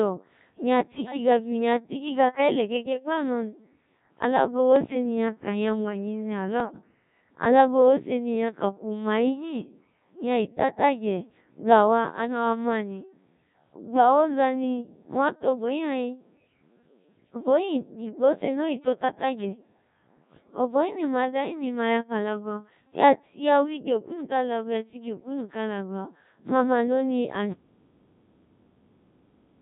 byo nyya tigiga byun ya tigiga kayi lekeke kpanu oni alago wose ni nyya ka nyya nwanyi ni la lo alago wose ni nyya ka kwun mayi hin, nyya yi ta tagye dawa anawa ma ni gbawoza nwwa tobo hin ai, obo hin, ngbose ni oyi tota tagye obo hin ni mada hin ni ma ya ka alago, oya t-ya wigye okunu ka alago, ya tigye okwunu ka alago mamani oni ami